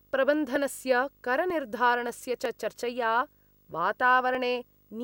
वित्तप्रबन्धनस्य, करनिर्धारणस्य च चर्चया वातावरणे